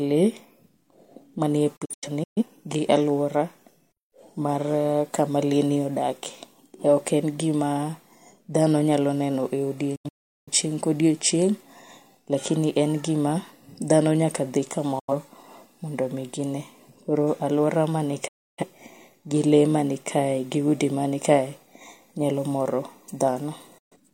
lee manie picha ni gi aluora mar kama lee ni odake . E ok en gima dhano nyalo neno e odie odiochieng' kodiochieng' to lakini[cs en gima dhano nyaka dhi kamoro mondo mi gine. Koro aluora manikae gi, lee manikae gi, udi mani kae nyalo moro dhano.